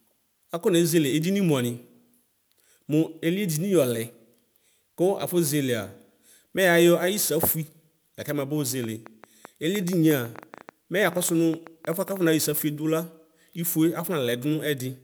akɔ nezele edini mʋani mʋ eli edini yɔlɛ kʋafɔ zɛlea mɛ yayɔ ayisafui la kɛmabozele eli edinia mɛ yakɔsʋnʋ ɛfʋɛ kafɔnayɔ isiafʋe dula ifo afɔnalɛ dʋnʋ ɛdi